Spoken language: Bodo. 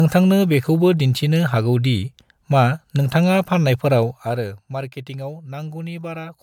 नोंथांनो बेखौबो दिन्थिनो हागौ दि मा नोंथाङा फान्नायफोराव आरो मार्केटिंआव नांगौनि बारा